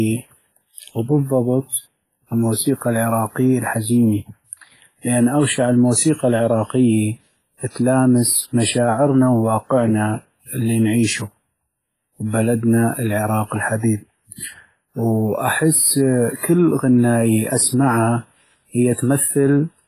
وبالضبط الموسيقى العراقيي الحزيني، لأن اغشع الموسيقى العراقيي تلامس مشاعرنا و واقعنا اللي نعيشو ابلدنا العراق الحبيب ، واحس ا كل غناي اسمعها هي تمثل